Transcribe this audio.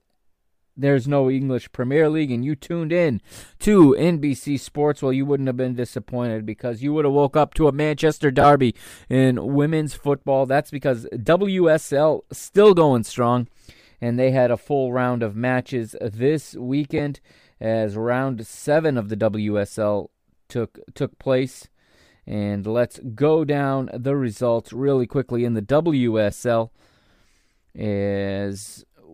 there's no English Premier League and you tuned in to NBC Sports, well, you wouldn't have been disappointed because you would have woke up to a Manchester derby in women's football. That's because WSL still going strong and they had a full round of matches this weekend as round seven of the WSL took took place. And let's go down the results really quickly in the WSL as